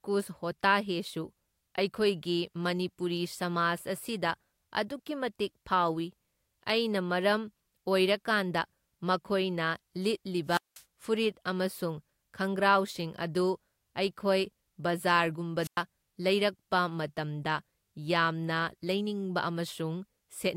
ꯀꯨꯁ ꯍꯣꯇꯥ ꯍꯦꯁꯨ ꯑꯩꯈꯣꯏꯒꯤ ꯃꯅꯤꯄꯨꯔꯤ ꯁꯃꯥꯖ ꯑꯁꯤꯗ ꯑꯗꯨꯛꯀꯤ ꯃꯇꯤꯛ ꯐꯥꯎꯏ, ꯑꯩꯅ ꯃꯔꯝ ꯑꯣꯏꯔꯀꯥꯟꯗ ꯃꯈꯣꯏꯅ ꯂꯤꯠꯂꯤꯕ ꯐꯨꯔꯤꯠ ꯑꯃꯁꯨꯡ ꯈꯪꯒ꯭ꯔꯥꯎꯁꯤꯡ ꯑꯗꯨ ꯑꯩꯈꯣꯏ ꯕꯖꯥꯔꯒꯨꯝꯕꯗ ꯂꯩꯔꯛꯄ ꯃꯇꯝꯗ ꯌꯥꯝꯅ ꯂꯩꯅꯤꯡꯕ ꯑꯃꯁꯨꯡ